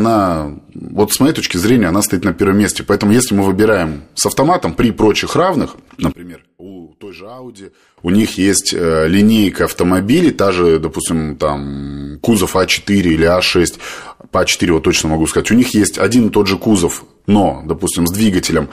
Она, вот с моей точки зрения, она стоит на первом месте. Поэтому если мы выбираем с автоматом при прочих равных, например, у той же Audi, у них есть э, линейка автомобилей, та же, допустим, там кузов А4 или А6, по 4 а вот точно могу сказать, у них есть один и тот же кузов, но, допустим, с двигателем